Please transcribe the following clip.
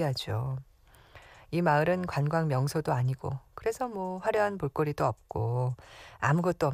얘기하죠. 이 마을은 관광 명소도 아니고 그래서 뭐 화려한 볼거리도 없고 아무것도